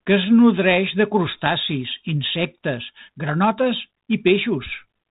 que es nodreix de crustacis, insectes, granotes i peixos.